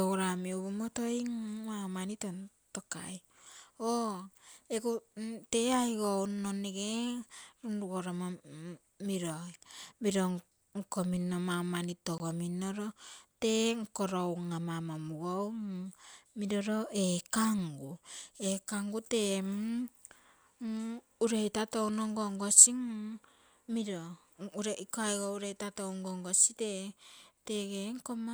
girai omi upumo toi mau mani tontokai oo egu tee aigou nno nege runrugoromo oniroimiro nkomino mau mani togominoro, tee nkoro um, ama momugou, miroro ee kangu, ee kangu tee ureita touno ngo ngosi miro, iko aigou ureita touno ngo ngo si tee, tege nkomma